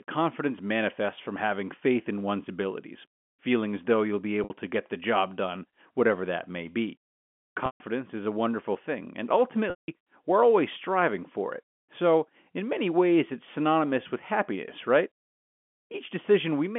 confidence manifests from having faith in one's abilities, feeling as though you'll be able to get the job done, whatever that may be. Confidence is a wonderful thing, and ultimately, we're always striving for it. So, in many ways, it's synonymous with happiness, right? Each decision we